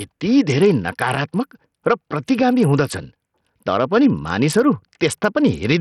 यति धेरै नकारात्मक र प्रतिगामी हुँदछन् तर पनि मानिसहरू त्यस्ता पनि